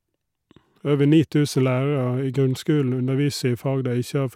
Over 9.000 lærarar i grunnskulen underviser i fag dei ikkje har